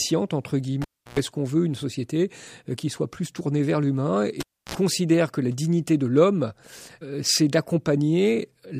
efficiente, entre guillemets, est-ce qu'on veut une société euh, qui soit plus tournée vers l'humain et considère que la dignité de l'homme, euh, c'est d'accompagner la